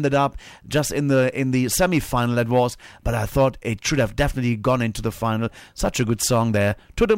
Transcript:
up just in the in the semi-final. That was, but I thought it should have definitely gone into the final. Such a good song there. Tout de